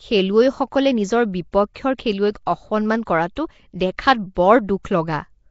খেলুৱৈসকলে নিজৰ বিপক্ষৰ খেলুৱৈক অসন্মান কৰাটো দেখাত বৰ দুখ লগা